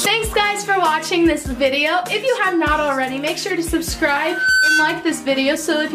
thanks guys for watching this video if you have not already make sure to subscribe and like this video so if